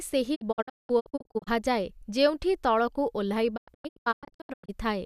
ସେହି ବଡ଼ କୂଅକୁ କୁହାଯାଏ ଯେଉଁଠି ତଳକୁ ଓହ୍ଲାଇବା ପାଇଁ ପାହାଚ ରହିଥାଏ